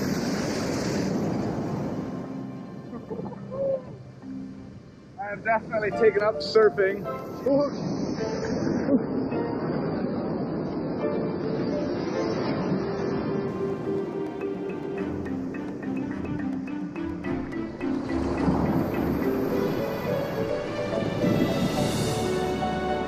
have definitely taken up surfing.